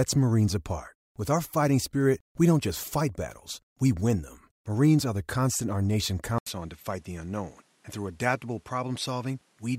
Marines apart. With our fighting spirit, we don't just fight battles, we win them. Marines are the constant our nation counts on to fight the unknown. And through adaptable problem solving, we